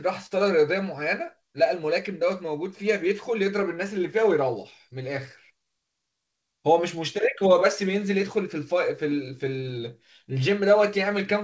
راح صاله رياضيه معينه لقى الملاكم دوت موجود فيها بيدخل يضرب الناس اللي فيها ويروح من الاخر هو مش مشترك هو بس بينزل يدخل في الفا... في ال... في ال... الجيم دوت يعمل كام